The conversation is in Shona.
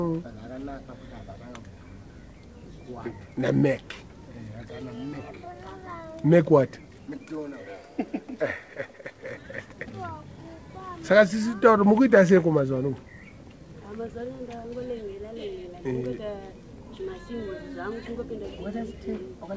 Kana kana